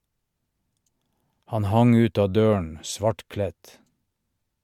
Han hang ut av døren, svartkledt.